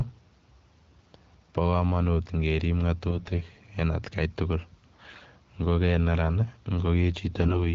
bokomonut angerip ngatutik en atkai tugul ngo ke neran ii, ngo ke chito